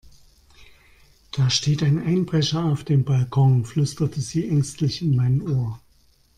Da steht ein Einbrecher auf dem Balkon, flüsterte sie ängstlich in mein Ohr.